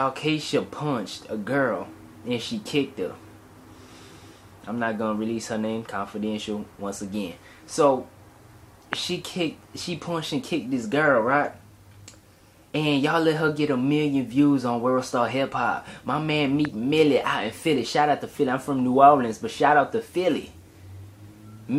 Sharkeisha punched a girl and she kicked her. I'm not gonna release her name, confidential, once again. So she kicked, she punched and kicked this girl, right? And y'all let her get a million views on World Star Hip Hop. My man Meek Millie out in Philly. Shout out to Philly. I'm from New Orleans, but shout out to Philly.